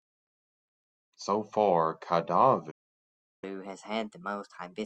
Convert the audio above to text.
So far Kadavu has had the most